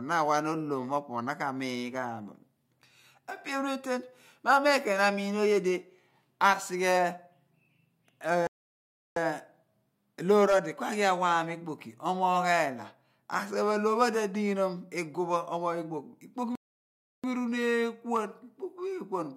ono ra wa ghan olhom opo odi ka miin ghan bo epe eni efen. Mi mabile ken amiin oye di asighe loor odi ku awaam ikpoki omoogh eela asighe bo loor pho odi adighinom bo igu pho omoogh ikpoki ikpoki eeruni bin eepaany ku ikpoki eepaany